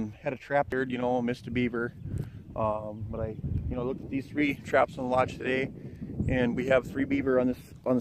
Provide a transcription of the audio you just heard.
had a trap that fired, you know, missed a beaver. Um, but I, you know, looked at these three traps on the lodge today and we have three beaver on this on